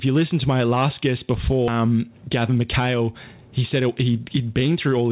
you listen to my last guest before, um, Gavin McHale, he said it, he he'd been through all the